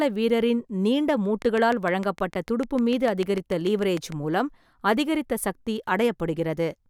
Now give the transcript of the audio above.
வீரரின் நீண்ட மூட்டுகளால் வழங்கப்பட்ட துடுப்பு மீது அதிகரித்த லீவரேஜ் மூலம் அதிகரித்த சக்தி அடையப்படுகிறது.